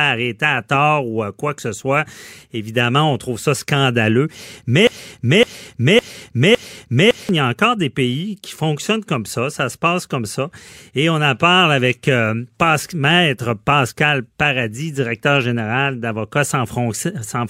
arrêté à tort ou à quoi que ce soit. Évidemment, on trouve ça scandaleux. Mais il y a encore des pays qui fonctionnent comme ça, ça se passe comme ça. Et on en parle avec euh, Maître Pascal Paradis, directeur général d'Avocats sans, frontières.